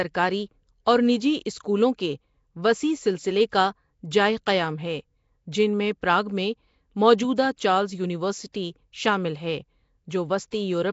سرکاری اور نجی اسکولوں کے وسیع سلسلے کا جائے قیام ہے، جن میں پراگ میں موجود چارلس یونیورسٹی شامل ہے جو وسطی یورپ